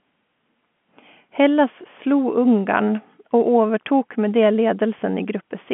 Hellas slo Ungarn, og overtok med det ledelsen i gruppe C.